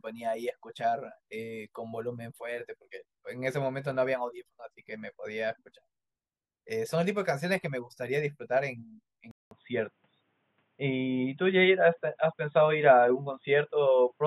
ponía ahí a escuchar eh, con volumen fuerte, porque en ese momento no habían audífonos, así que me podía escuchar. Eh, son el tipo de canciones que me gustaría disfrutar en, en conciertos. ¿Y tú, Jair, has, has pensado ir a algún concierto